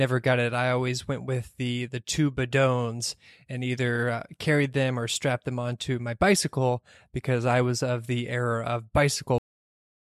never got it. I always went with the the two bidones and either uh, carried them or strapped them onto my bicycle because I was of the era of bicycle